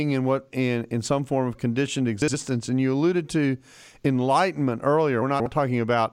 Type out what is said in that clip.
in what in, in some form of conditioned existence and you alluded to enlightenment earlier we're not talking about